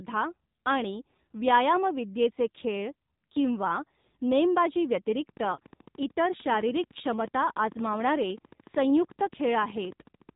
स्पर्धा आणि व्यायामविद्येचे खेळ किंवा नेमबाजी व्यतिरिक्त इतर शारीरिक क्षमता आजमावणारे संयुक्त खेळ आहेत.